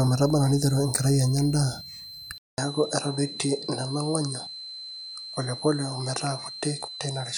ometaba neiterru enkerai anya endaa neeku etadoitie nena ng'onyo polepole ometaa kuti teina